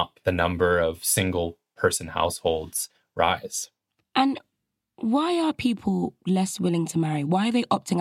the number of single person households rise. And why are people less willing to marry? Why are they opting